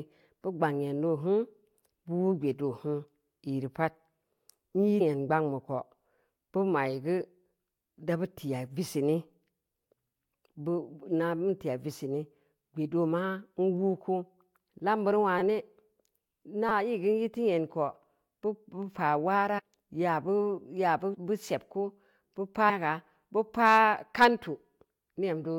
bug bang nyedn oo nn, bu wau gbed oo nn, iireu pad, n yi nyedn gbangn bu ko, bu ma’i geu dabu tiia viseu ni, beu ina bu tiia viseu ni, gbed oo maa bu wuu kuu, lambureu nwaane, inan yi geu ni teu nyedu ko, teu bu pa’a waara, yaabu, yabu sebku, bu paa nyaga, bu paa kautu, niyam dooru